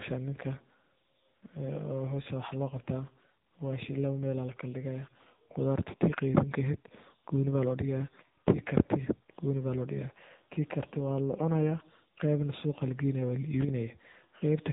hawsha ninkan maxaa loo qabtaa? Baashka labo meel ayaa la kala dhigayaa. Qudaarta midda qeyrinka ahayd tii qeyrinka gooni ayaa loo dhigayaa, tii kartee gooni ayaa loo dhigayaa. Tii kartee waa la cunayaa, qeybna suuq ayaa loo geynayaa, waa la iibinayaa. Qeybta